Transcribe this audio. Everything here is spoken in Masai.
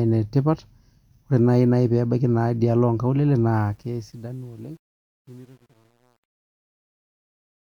enetipat ore naaji peyie ebaiki enaloo oo nkaulele naa kesidanu oleng nimitoki iltung'ana amu keeta nkuti moyiaritin akeyieyie